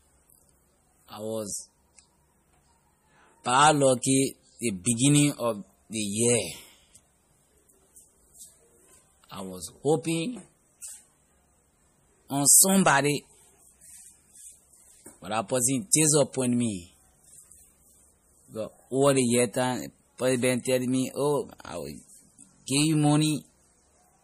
I was bad lucky ley beginning of ley year I was hoping on somebody but la person disappoint me because over ley year time person been telling me oh I will give you money